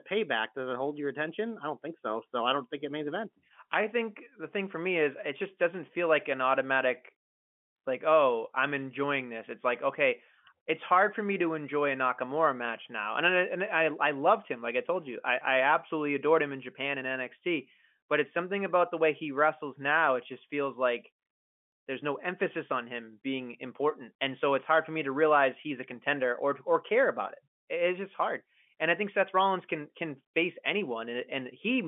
payback, does it hold your attention? I don't think so. So I don't think it means events. I think the thing for me is it just doesn't feel like an automatic, like, oh, I'm enjoying this. It's like, okay, it's hard for me to enjoy a Nakamura match now. And I, and I, I loved him. Like I told you, I, I absolutely adored him in Japan and NXT, but it's something about the way he wrestles now. It just feels like there's no emphasis on him being important. And so it's hard for me to realize he's a contender or, or care about it. It's just hard. And I think Seth Rollins can can face anyone, and, and he